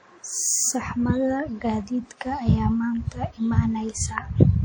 Saxmadda gaadiidka ayaa maanta imanaysa